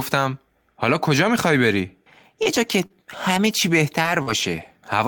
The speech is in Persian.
گفتم حالا کجا میخوای بری یه جا که همه چی بهتر باشه